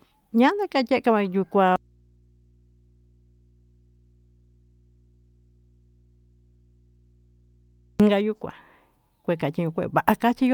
ñand+ka tye'ka me yukua moringa yukua kue katyiñu kue va'a kachiyo